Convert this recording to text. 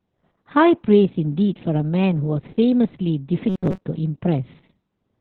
high praise indeed from a man who was famously difficult to impress